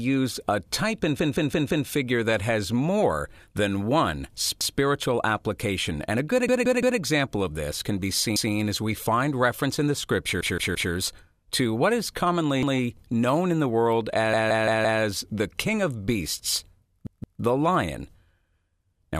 use a type and figure that has more than one spiritual application. And a good example of this can be seen as we find reference in the scriptures to what is commonly known in the world as the king of beasts, the lion